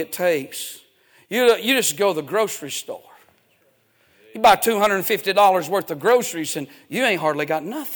it takes. You, you just go to the grocery store. You buy $250 worth of groceries and you ain't hardly got nothing.